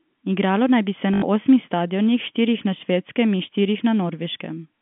Igralo naj bi se osmih stadionih, štirih na Švedskem in štirih na Norveškem.